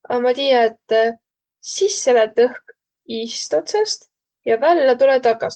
a ma tiiä, et sisse lätt õhk iistotsast ja vällä tulõ